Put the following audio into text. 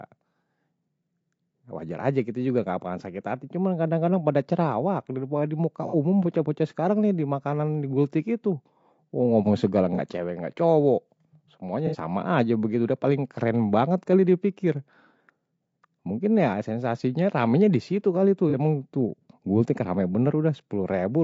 wajar aja gitu juga ga apa-apa sakit hati cuman kadang kadang pada cerawak dibawah di muka umum bocah-bocah sekarang nih di makanan di gultik itu ngomong segala ga cewek ga cowok semuanya sama aja begitu udah paling keren banget kali dipikir mungkin ya sensasinya ramai nya disitu kali tuh emang tuh gultik ramai bener udah sepuluh ribu